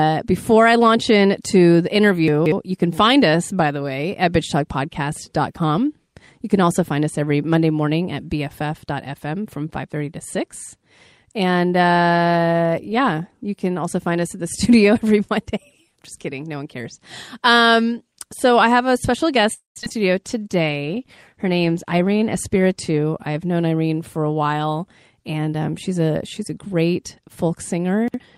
before I launch into the interview, you can find us, by the way, at bitchtalkpodcast.com. You can also find us every Monday morning at bff.fm from 5:30 to 6. And uh, yeah, you can also find us at the studio every Monday. Just kidding, no one cares. Um, so I have a special guest in studio today. Her name's Irene Espiritu. I've known Irene for a while, and um, she's a she's a great folk singer.